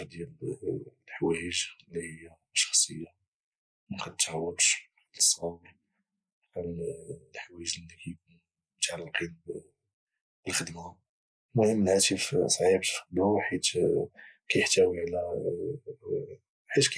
ديال الحوايج اللي هي شخصيه وما كاتعوضش بحال التصاور بحال الحوايج اللي كيكونو متعلقين بالخدمة المهم الهاتف صعيب تفقدو حيت كيحتوي